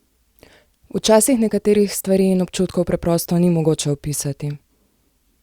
Včasih nekaterih stvari in občutkov preprosto ni mogoče opisati!